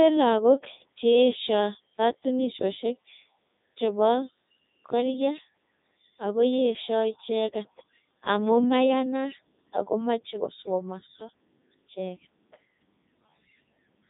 lagok cheesho katunisioshek chebo koria, ago yesho icheget amun mayanat ago moche kosomaso icheget.